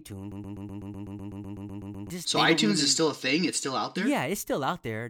itunes just so itunes really... is still a thing it's still out there yeah it's still out there